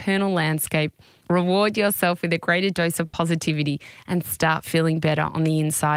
internal landscape, reward yourself with a greater dose of positivity, and start feeling better on the inside